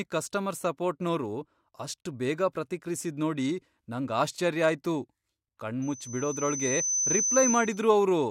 Customer ಸಪೋರ್ಟ್ನೋರು ಅಷ್ಟ್ ಬೇಗ ಪ್ರತಿಕ್ರಿಯ್ಸಿದ್ ನೋಡಿ ನಂಗ್ ಆಶ್ಚರ್ಯ ಆಯ್ತು. ಕಣ್ಮುಚ್ಚ್ ಬಿಡೋದ್ರೊಳ್ಗೇ ರಿಪ್ಲೈ ಮಾಡಿದ್ರು ಅವ್ರು!